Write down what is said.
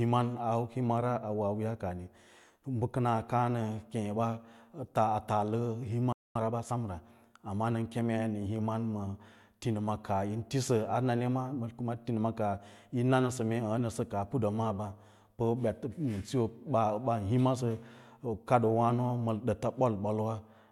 himan a himara awoa wiiyaa kaahni bə kə naa kaã na keẽ ɓa, nə taa a taalə bə himara ba semra, amma ne kemei nə himan na tinima ma kaah yi tisə nan iwa tinima kaah yi nanə sə mee nə sək a putwa maaɓa, u ɓeta king siyo ɓaa ɓan himasə kadoo wano ma dətə ɓol-ɓolwa